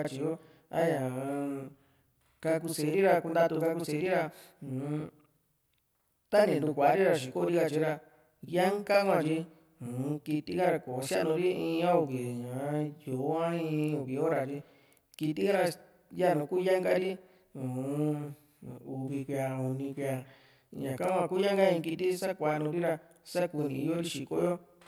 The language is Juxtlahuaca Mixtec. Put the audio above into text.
katyi yo a ña´a kaku sée ri ra kuntatu kaku séeri ra uum tani ntukua´ri ra xíkori katye ra yaanka hua tyi uu-n kiti ha ra kò´o sianuri in a uvi ña yó´o a in uvi hota tyi kiti ka ra yanu kuyanka ri uu-n uvi kuía uni kuía ñaka hua kún yanka in kiti sa kuanuri ra sa kú ni´yo ri xíkoyo